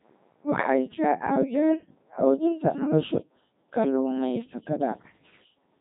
Waxay ka caawiyaan xoojinta nolosha kalluumaysatada.